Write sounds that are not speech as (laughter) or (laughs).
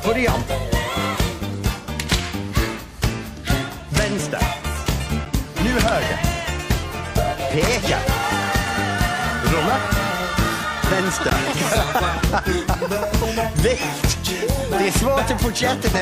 Börja om. Vänster. Nu höger. Peka. (laughs) vänster. Det är svårt att fortsätta när